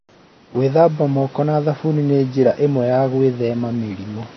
Gwĩthamba moko na thabuni nĩ njĩra ĩmwe ya gwĩthema mĩrimũ.